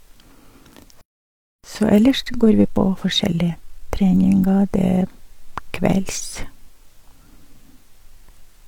Så ellers går vi på forskjellig treninger, det er p kvelds